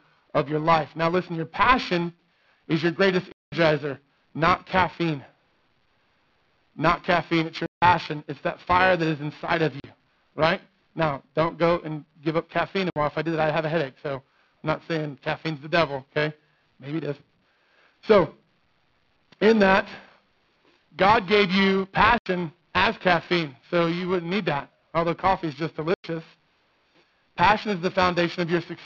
of your life. Now, listen, your passion is your greatest energizer, not caffeine. Not caffeine, it's your passion. It's that fire that is inside of you, right? Now, don't go and give up caffeine tomorrow. If I did that, I'd have a headache. So I'm not saying caffeine's the devil, okay? Maybe it is. So, in that, God gave you passion as caffeine, so you wouldn't need that, although coffee is just delicious. Passion is the foundation of your